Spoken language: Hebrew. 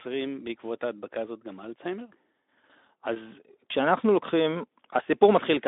מייצרים בעקבות ההדבקה הזאת גם אלצהיימר? אז כשאנחנו לוקחים, הסיפור מתחיל